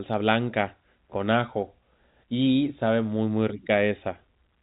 blanca con ajo y sabe muy muy rica esa.